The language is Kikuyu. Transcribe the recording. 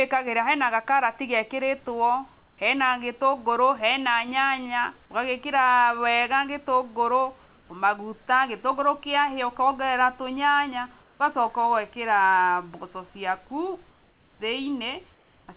nĩwĩkagĩra hena gakarati gekĩrĩtũo, hena gĩtũngũrũ, hena nyanya, ũgagĩkĩra wega gĩtũngũrũ, maguta, gĩtũngũrũ kĩahĩa ũkongerera tũnyanya, ũgacoka ũgekĩra mboco ciaku thĩ-inĩ, nacio